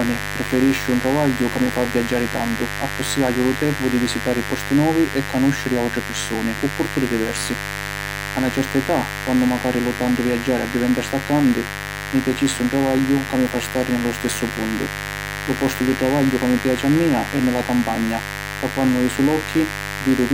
preferisciu un travagghiu ca mi fa viaggiari tantu accussì haiu lu tempu di visitari posti novi e canusciri autri pirsuni cu culturi diversi. A na certa età, quannu macari lu tantu viaggiari addiventa stancanti, mi piacissi un travagghiu ca mi fa stari ni lu stessu puntu. Lu postu di travagghiu ca mi piaci a mia è ni la campagna, ca quannu jisu l’occhi vidu